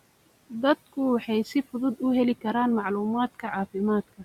Dadku waxay si fudud u heli karaan macluumaadka caafimaadka.